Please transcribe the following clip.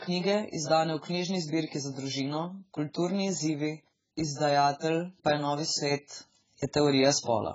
knjige, izdane v knjižni zbirki Za družino, Kulturni izzivi, izdajatelj pa je Novi svet, je Teorija spola.